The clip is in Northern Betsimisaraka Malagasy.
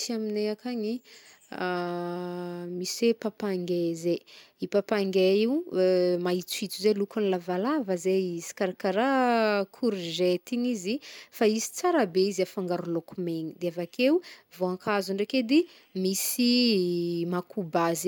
amnay akaigny, mise papange zey. I papange io, mahintsohintso zay lokony lavalava ze izy, karakaraha korzety igny izy, fa izy tsara be izy afangaro laoko megna. De avakeo voagnkazo ndreiky edy, misy makobà ze